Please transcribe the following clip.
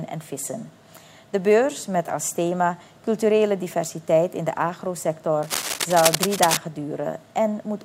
en vissen. De beurs met als thema culturele diversiteit in de agrosector zal drie dagen duren en moet